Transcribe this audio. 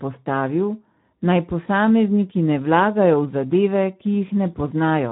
izpostavil, naj posamezniki ne vlagajo v zadeve, ki jih ne poznajo.